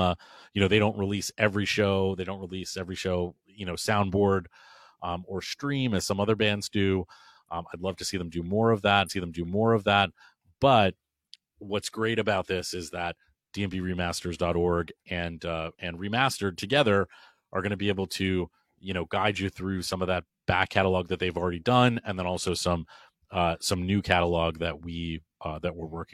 a you know they don't release every show they don't release every show you know soundboard um, or stream as some other bands do um, I'd love to see them do more of that but what's great about this is that dmbremasters.org and uh, and remastered together are going to be able to you know guide you through some of that back catalog that they've already done and then also some uh, some new catalog that we uh, that we're working